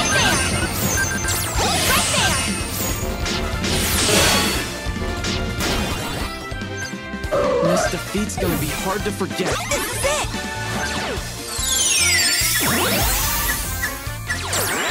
right there! This defeat's gonna be hard to forget. This is it!